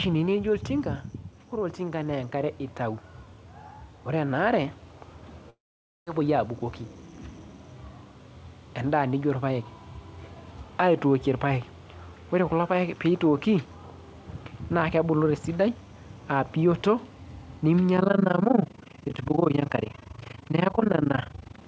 imashinini nijio oltinka ore oltinka nenkare itai ore ena are kepuoi abukoki endaa nijio irpayek ore kulo payek peitooki naa kebulu tesidai abiyioto neminyiala naa amu etubukoki enkare neku ina